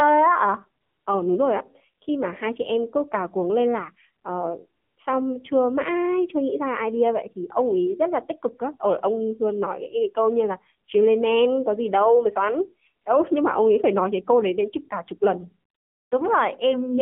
tơ á ạ ờ đúng rồi ạ khi mà hai chị em cứ cà cuống lên là uh, xong chưa mãi chưa nghĩ ra idea vậy thì ông ý rất là tích cực á ờ, ông luôn nói những cái câu như là chill man có gì đâu mà xoắn ừ, nhưng mà ông ấy phải nói cái câu đấy đến chục cả chục lần đúng rồi em